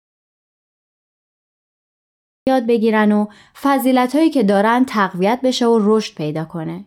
یاد بگیرن و فضیلت هایی که دارن تقویت بشه و رشد پیدا کنه.